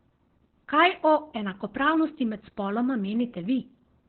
Kaj o enakopravnosti med spoloma menite vi?